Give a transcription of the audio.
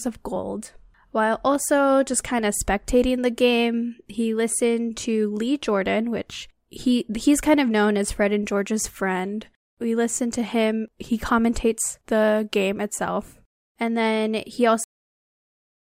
of gold. While also just kind of spectating the game, he listened to Lee Jordan, which he he's kind of known as Fred and George's friend. We listen to him. He commentates the game itself. And then he also